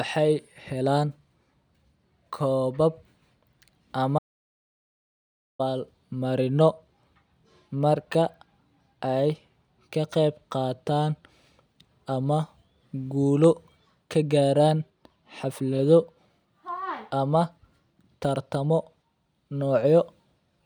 waxeey helaan koobab ama abaal marino marka aay ka qeyb qaatan ama guulo ka gaaran tartamo noocyo